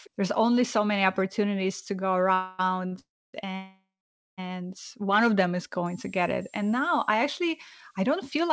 there's only so many opportunities to go around and one of them is going to get it and now i actually i don't feel like that anymore i feel more like